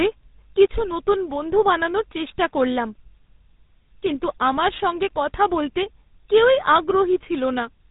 কিছু নতুন বন্ধু বানানোর চেষ্টা করলাম কিন্তু আমার সঙ্গে কথা বলতে কেউই আগ্রহী ছিল না।